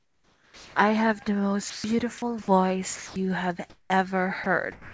I have the most beautiful voice you have ever heard.